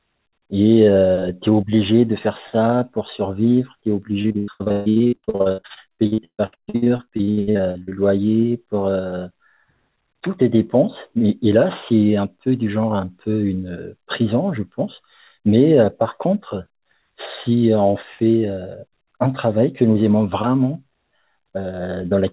et tu es obligé de faire ça pour survivre, tu es obligé de travailler pour euh, payer tes factures, payer euh, le loyer, pour euh, tout est dépense, mais et là, c'est un peu du genre un peu une euh, prison, je pense. Mais euh, par contre, si on fait euh, un travail que nous aimons vraiment, euh, dans